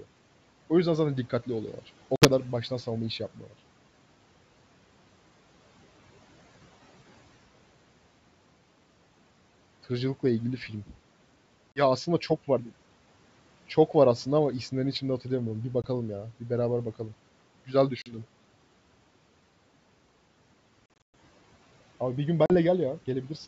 O yüzden zaten dikkatli oluyorlar. O kadar baştan savunma işi yapmıyorlar. Tırcılıkla ilgili film. aslında çok var. Çok var aslında ama isimlerini şimdi hatırlayamadım. Bir bakalım ya. Bir beraber bakalım. Güzel düşündün. Abi bir gün benle gel ya. Gelebilirsin.